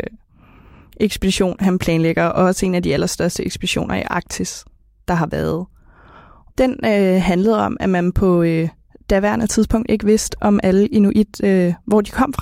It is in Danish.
ekspedition, han planlægger, og også en af de allerstørste ekspeditioner i Arktis, der har været. Den øh, handlede om, at man på øh, daværende tidspunkt ikke vidste, om alle inuit, øh, hvor de kom